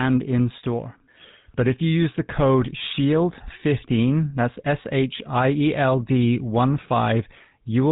and in store. But if you use the code SHIELD15, that's S H I E L D 1 5, you will